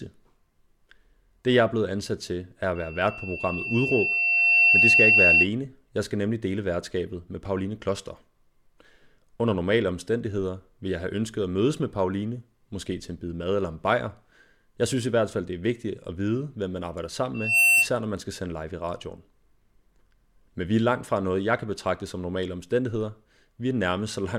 Det jeg er blevet ansat til, er at være vært på programmet Udråb, men det skal jeg ikke være alene. Jeg skal nemlig dele værtskabet med Pauline Kloster. Under normale omstændigheder vil jeg have ønsket at mødes med Pauline, måske til en bid mad eller en bajer – jeg synes i hvert fald, det er vigtigt at vide, hvem man arbejder sammen med, især når man skal sende live i radioen. Men vi er langt fra noget, jeg kan betragte som normale omstændigheder. Vi er nærmest så langt